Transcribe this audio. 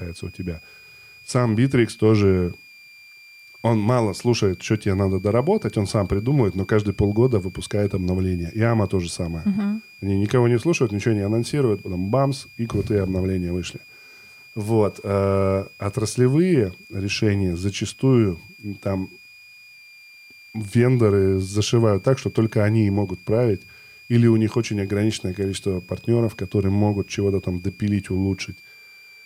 у тебя. Сам Битрикс тоже он мало слушает, что тебе надо доработать, он сам придумывает, но каждые полгода выпускает обновления. И Ама тоже самое. Угу. Они никого не слушают, ничего не анонсируют, потом бамс, и крутые обновления вышли. Вот. Э, отраслевые решения зачастую там вендоры зашивают так, что только они и могут править или у них очень ограниченное количество партнеров, которые могут чего-то там допилить, улучшить.